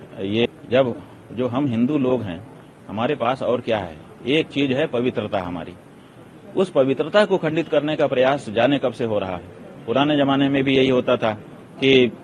ये जब जो हम हिंदू लोग हैं हमारे पास और क्या है एक चीज है पवित्रता हमारी उस पवित्रता को खंडित करने का प्रयास जाने कब से हो रहा है पुराने जमाने में भी यही होता था कि